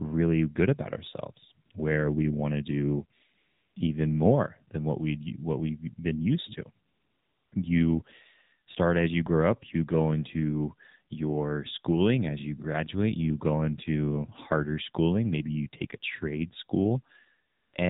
really good about ourselves, where we want to do even more than what we what we've been used to. You start as you grow up, you go into your schooling as you graduate, you go into harder schooling, maybe you take a trade school.